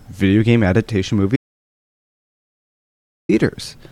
video game adaptation movies theaters.